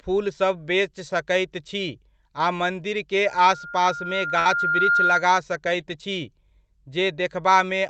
फूलसभ बेच सकैत छी आ मन्दिरके आसपासमे गाछ वृछ लगा सकैत छी, जे देखबामे